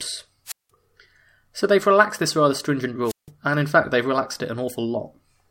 So they've relaxed this rather stringent rule, and in fact, they've relaxed it an awful lot.